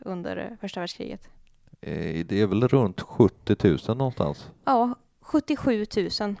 under eh, första världskriget? Eh, det är väl runt 70 000 någonstans? Ja, 77 000.